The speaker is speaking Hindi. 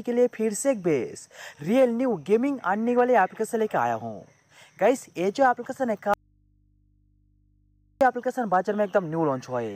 के लिए फिर से एक बेस रियल न्यू गेमिंग आने वाली एप्लीकेशन लेके आया हूँ गाइस ये जो एप्लीकेशन है काफ़ी एप्लीकेशन बाजार में एकदम न्यू लॉन्च हुआ है